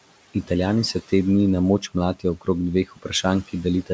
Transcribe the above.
Italijani se te dni na moč mlatijo okrog dveh vprašanj, ki delita